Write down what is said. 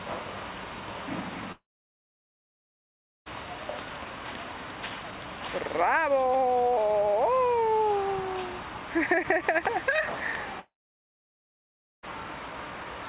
¡Bravo!